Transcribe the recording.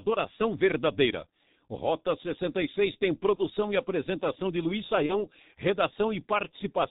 Adoração Verdadeira. Rota 66 tem produção e apresentação de Luiz Saião, redação e participação